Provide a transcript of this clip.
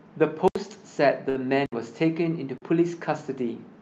the post said the man was taken into police custody